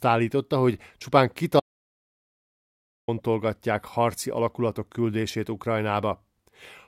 állította, hogy csupán kitalálta, fontolgatják harci alakulatok küldését Ukrajnába.